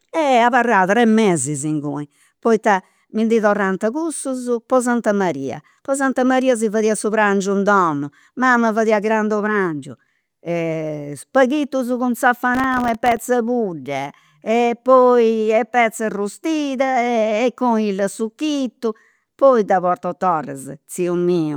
E abarrà tres mesis inguni, poita mi ndi torrant cussus po santa Maria. Po santa Maria si fadiat su prangiu in domu, mama fadiat grandu prangiu spaghitus cun zafanau e petz'e pudda e poi petza arrustida e conillu a suchitu, poi de Portotorres tziu miu